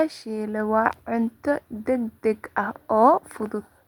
shiilay waa cunto degdeg ah oo fudud.